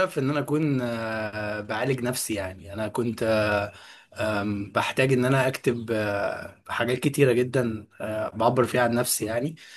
في ان انا اكون أه بعالج نفسي يعني انا كنت أه آم، بحتاج ان انا اكتب أه حاجات كتيره جدا أه بعبر فيها عن نفسي يعني